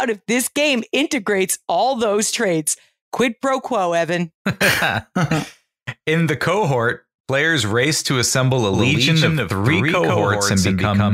if this game integrates all those traits, quid pro quo, Evan. in the cohort, players race to assemble a legion of three cohorts and become